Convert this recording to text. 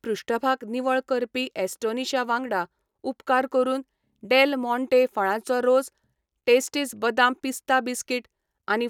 पृष्ठभाग निवळ करपी ॲस्टोनिशा वांगडा, उपकार करून डेल माँटे फळांचो रोस, टेस्टीज बदाम पिस्ता बिस्किट आनी